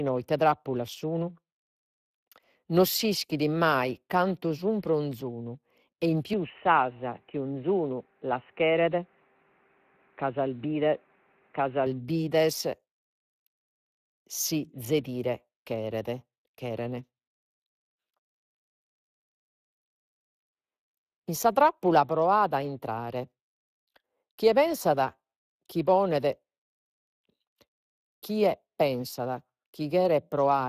no ite trappulas sun, non s'ischit mai cantu sun pro 'onzunu, e in pius chi 'onzunu las cheret, ca a sas ca sas bides si cheret cheren in sa trappula proat a intrare, chie pensat chi ponet, chie pensat chi cheret proare